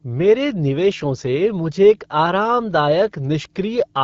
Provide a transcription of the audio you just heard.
मेरे निवेशों से मुझे एक आरामदायक निष्क्रिय